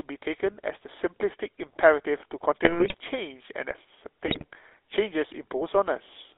be taken as the simplistic imperative to continually change and accepting changes imposed on us